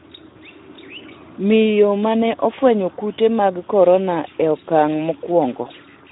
miyo mane ofwenyo kute mag korona e okang' mokwongo